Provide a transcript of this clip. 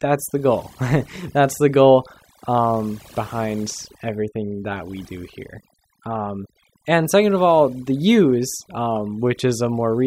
that's the goal. that's the goal um, behind everything that we do here. Um, and second of all, the U's, um, which is a more